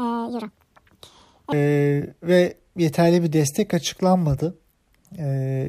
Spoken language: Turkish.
euro. E, ve yeterli bir destek açıklanmadı e,